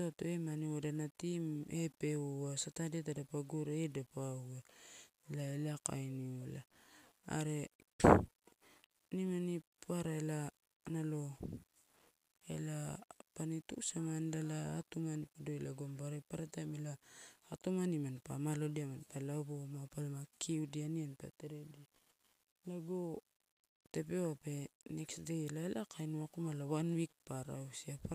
ato emaniuwa adana team epeuwa, satadea tadapa ore edapauwa, ela, ela kainiua. Are nimani papara ela nalo ela panitusa manila atumani bodoi lago ba, papara taim atumaru pani amalodia manipa amalodia. Manpalama kikiudia, aniani pa teredia, lago tapeuwa pe next day elakainua akomala one week pa arausia.